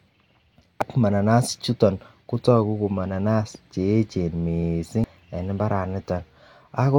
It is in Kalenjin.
ako mananas ichuton kotoku ko mananas cheyechen missing en imbaraniton ako